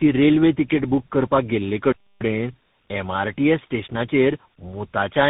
Railway ticket book करपाक गेल्लेकडेन M. R. T. S. स्टेशनाचेर मुताच्या